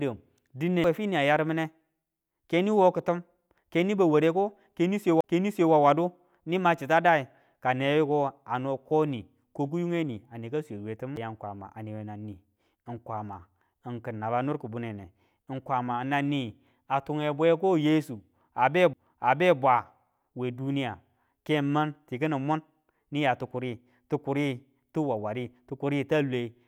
dine we finiyang yarmine, keni wo ki tim, keni bau ware ko, keni swe wawadu nima chita dai ka newe yuko, ano koni ko kiyunge ni aneka swe du we tim Aya kwama a newe nang ni ng kwama duniya kin naba nur kibunene, ng kwama nan ni a tume bweko yesu a be bwawe kemin tikini mun niya tukuri, tukuri tu wawadi tikuri ta lwe